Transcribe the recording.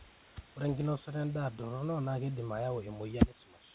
ore enkinosota endaa torrono naa keidim neyau emoyian esumash